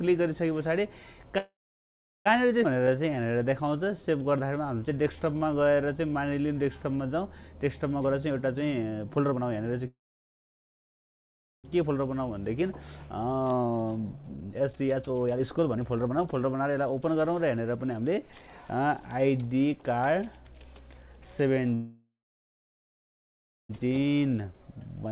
click गरिसके पछाडि कहाँनिर चाहिँ भनेर चाहिँ यहाँनिर देखाउँछ सेभ गर्दाखेरि हामी चाहिँ डेस्कटपमा गएर चाहिँ मानिलिउँ डेस्कटपमा जाउँ डेस्कटपमा गएर चाहिँ एउटा चाहिँ फोल्डर बनाऊ यहाँनिर चाहिँ के फोल्डर बनाऊ भनेदेखि एससिएचओआर स्कुल भन्ने फोल्डर बनाऊ फोल्डर बनाएर यसलाई ओपन गरौँ र यहाँनिर पनि हामीले आइडी कार्ड सेभेन्टिन